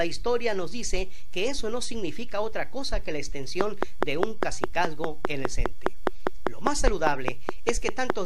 historia nos dice que eso no significa otra cosa que la extensión de un cacicazgo en el CENTE. Lo más saludable es que tantos